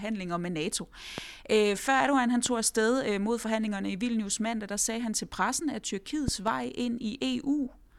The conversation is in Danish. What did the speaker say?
forhandlinger med NATO. Før Erdogan han tog afsted mod forhandlingerne i Vilnius mandag, der sagde han til pressen, at Tyrkiets vej ind i EU